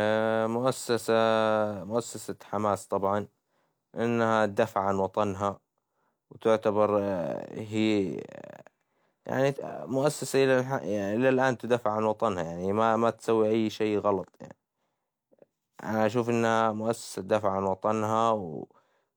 مؤسسة مؤسسة حماس طبعاً، إنها تدافع عن وطنها وتعتبر هي يعني مؤسسة إلى الآن تدافع عن وطنها، ما تسوي أي شي غلط، أنا أشوف إنها مؤسسة تدافع عن وطنها،